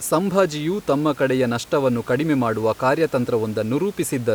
ಸಂಭಾಜಿಯು ತಮ್ಮ ಕಡೆಯ ನಷ್ಟವನ್ನು ಕಡಿಮೆ ಮಾಡುವ ಕಾರ್ಯತಂತ್ರವೊಂದನ್ನು ರೂಪಿಸಿದ್ದರು.